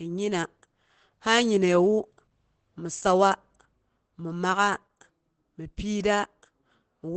nyina, sa nyiiyewu mi səuwa, mi maka mi piitra mi